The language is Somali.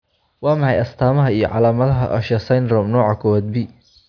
Waa maxay astamaha iyo calaamadaha Usher syndrome, nooca kowaad B?